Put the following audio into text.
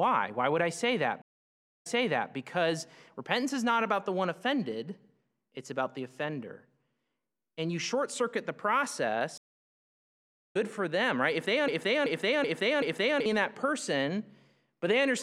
Why? Why would I say that? Because repentance is not about the one offended, it's about the offender. And you short circuit the process good for them, right? If they and that person, but they understand